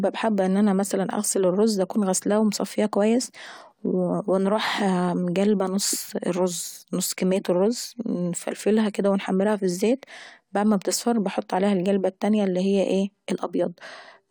بحبة ان انا مثلا نغسل الرز ونكون مصفياه اكويس ونروح مقلبة نص كمية الرز نفنلنفها كدا ونحمرها ف الزيت وبعد ما تثفر نحط القلبة التانية اللي هي أي الأبيض